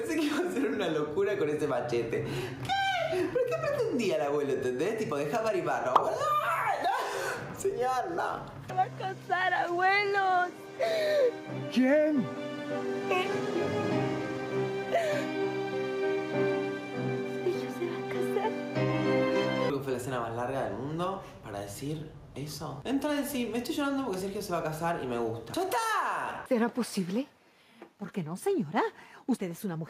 pensé que iba a ser una locura con ese machete día el abuelo, ¿entendés? Tipo, dejaba arribar, ¿no? ¡No! Señor, no. Me va a casar, abuelos. ¿Quién? Ellos se va a casar. Creo que fue la escena más larga del mundo para decir eso. Entra a decir, me estoy llorando porque Sergio se va a casar y me gusta. ¡Ya está! ¿Será posible? ¿Por qué no, señora? Usted es una